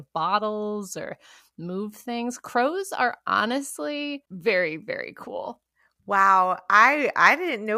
of bottles or move things. Crows are honestly very very cool. Wow, I I didn't know